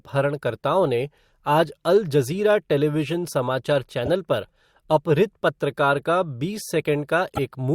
अपहरणकर्ताओं ने आज अल जज़ीरा टेलीविज़न समाचार चैनल पर अपहृत पत्रकार का बीस सेकंड का एक